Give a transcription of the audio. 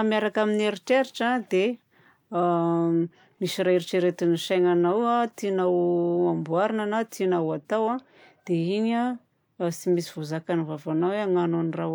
miaraka amin'ny eritreritra dia misy raha eritreretin'ny saignanao tianao amboarina na tianao hatao a, dia igny a tsy maintsy voazakan'ny vavanao hoe hagnano an'i raha